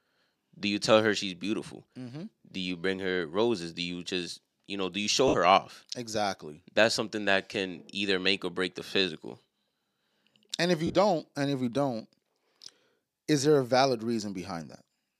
Do you tell her she's beautiful? Mm-hmm. Do you bring her roses? Do you just you know do you show her off? Exactly. That's something that can either make or break the physical. And if you don't, and if you don't, is there a valid reason behind that?